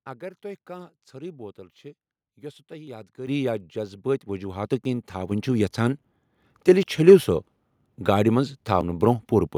اگر تۄہہِ کانٛہہ ژٔھرٕے بوتل چھ، یۄسہٕ توہِہ یادگاری یا جذبٲتۍ ؤجوٗہاتو کِنۍ تھاوٕنۍ چُھو یَژھان، تیٚلہِ چھیٚلِو سۄ گاڑِ منٛز تھاونہٕ برٛونٛہہ پوٗرٕ